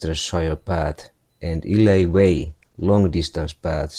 Worcestershire Path and Illey Way long distance paths